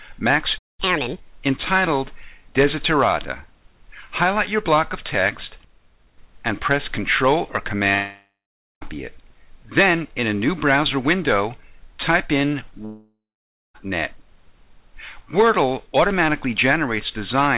Max Ehrmann entitled Desiderata. Highlight your block of text and press Ctrl or Command copy it. Then, in a new browser window, type in wordle.net. Wordle automatically generates designs